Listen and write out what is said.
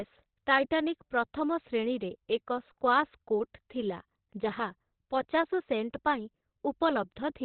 Titanic ପ୍ରଥମ ଶ୍ରେଣୀରେ ଏକ ସ୍କ୍ୱାସ୍ କୋର୍ଟ ଥିଲା, ଯାହା ପଚାଶ ସେଣ୍ଟପାଇଁ ଉପଲବ୍ଧ